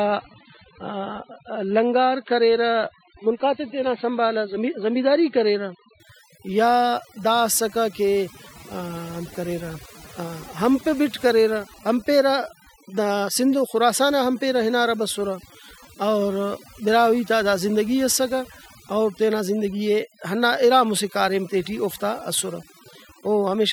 لنگار کریرہ مُلکاتے تینا سنبھالار زمینداری کریرہ یا دا اسکہ کہ انت کریرہ ہمپ ءَ بٹ کریرہ ہمپیرہ دا سندھ ؤ خراسانا ہمپیرہ ہنارہ بسُرہ اور براہوئی تا دا زندگی اسکہ اور تینا زندگی ئے ہنا اِرا مُسہ کاریم تے ٹی اوفتا اسرہ او ہمیشہ